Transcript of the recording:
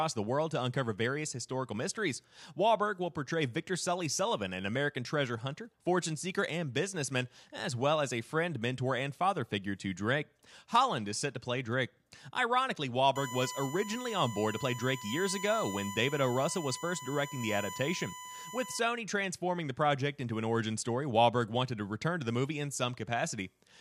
the world to uncover various historical mysteries. Wahlberg will portray Victor Sully Sullivan, an American treasure hunter, fortune seeker, and businessman, as well as a friend, mentor, and father figure to Drake. Holland is set to play Drake. Ironically, Wahlberg was originally on board to play Drake years ago when David O. Russell was first directing the adaptation. With Sony transforming the project into an origin story, Wahlberg wanted to return to the movie in some capacity.